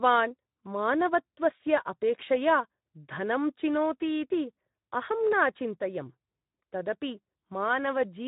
भवान् मानवत्वस्य अपेक्षया धनं चिनोति इति अहं न अचिन्तयम्, तदपि मानवजीवनैः